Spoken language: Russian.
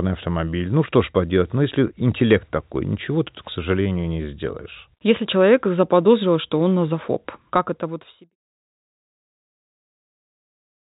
автомобиль. Ну, что ж поделать, но ну, если интеллект такой, ничего тут, к сожалению, не сделаешь. Если человек заподозрил, что он назофоб, как это вот в себе вовремя распознать, во-вторых, что делать?